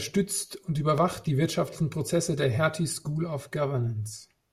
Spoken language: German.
unterstützt und überwacht die wirtschaftlichen Prozesse der Hertie School of Governance.